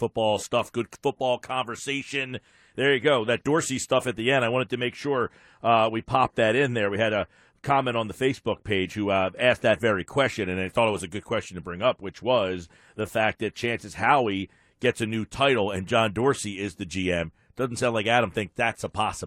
football stuff, good football conversation. There you go. That Dorsey stuff at the end, I wanted to make sure uh, we popped that in there. We had a comment on the Facebook page who uh, asked that very question, and I thought it was a good question to bring up, which was the fact that Chances Howie gets a new title and John Dorsey is the GM. Doesn't sound like Adam thinks that's a